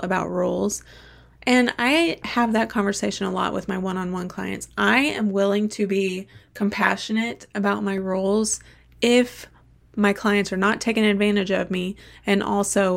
about rules. And I have that conversation a lot with my one on one clients. I am willing to be compassionate about my rules if my clients are not taking advantage of me and also